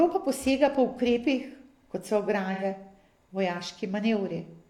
Evropa posega po ukrepih, kot so ograje, vojaški manevri ...